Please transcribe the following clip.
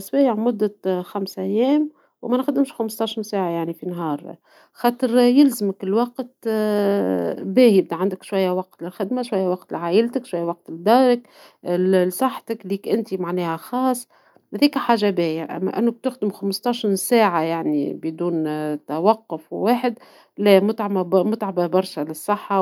سوايع مدة خمس أيام ، ومنخدمش خمسة عشر ساعة في النهار ،خاطر يلزمك الوقت باهي عندك شوية وقت للخدمة شوية وقت لعايلتك ، شوية وقت لدارك ، لصحتك ، ليك أنتي معناها خاص ، هذيكا الحاجة الباهية ، أنك تخدم خمسة عشر ساعة يعني بدون توقف واحد لا متعبة برشا للصحة